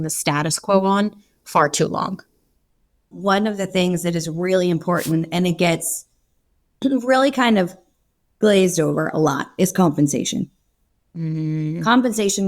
the status quo on far too long? One of the things that is really important and it gets really kind of glazed over a lot is compensation. Mm. Compensation